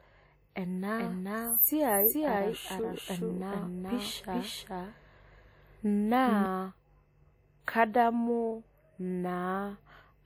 enasia ashu enapisha na kadamu naa